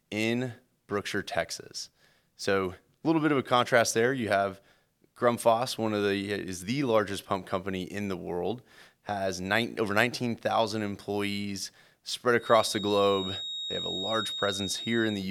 in Brookshire, Texas. So, a little bit of a contrast there. You have Grundfos, one of the is the largest pump company in the world, has nine, over 19,000 employees spread across the globe. They have a large presence here in the